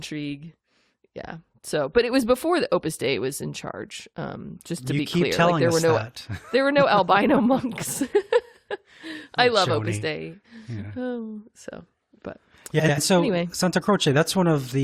intrigue. Yeah. So, but it was before the Opus Dei was in charge. Um, just to you be clear, like, there were no that. there were no albino monks. I love Joni. Opus Dei. Yeah. Oh, so, but yeah, and so anyway. Santa Croce. That's one of the